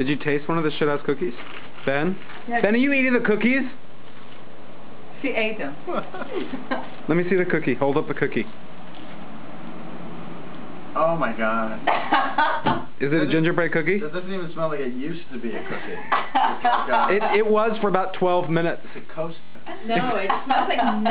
did you taste one of the shit ass cookies, Ben? Yeah, ben, are you eating the cookies? She ate them. Let me see the cookie. Hold up the cookie. Oh my god. Is it a gingerbread cookie? It doesn't even smell like it used to be a cookie. it, it was for about 12 minutes. It's a coaster. No, it smells like